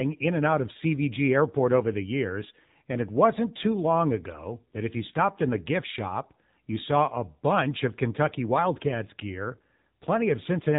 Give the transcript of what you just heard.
in and out of CVG Airport over the years, and it wasn't too long ago that if you stopped in the gift shop, you saw a bunch of Kentucky Wildcats gear, plenty of Cincinnati